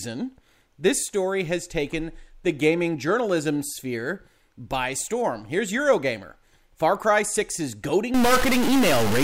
reason, this story has taken the gaming journalism sphere by storm. Here's Eurogamer. Far Cry 6's goading marketing email